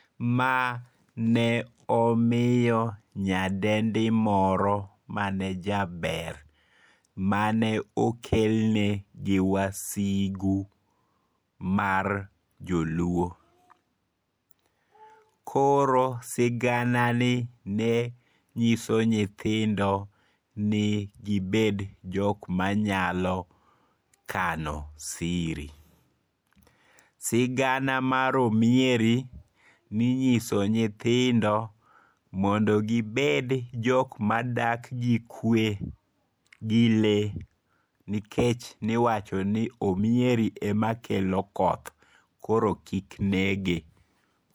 ma ne omiyo nyadendi moro mane jaber, mane okelne gi wasigu mar joluo, koro siganani ne nyiso nyithindo ni gibed jok ma nyalo kano siri, sigana mar omieri ne inyiso nyithindo mondo gi med jok ma dak gi kwe gi lee nikech niwacho ni omweri ema kelo koth koro kik nege